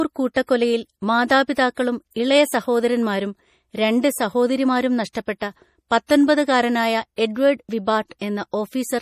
കൂട്ടക്കൊലയിൽ മാതാപിതാക്കളും ഇളയ സഹോദരന്മാരും രണ്ട് സഹോദരിമാരും നഷ്ടപ്പെട്ട പത്തൊന്‍പതുകാരനായ എഡ്വേർഡ് വിബാർട്ട് എന്ന ഓഫീസര്‍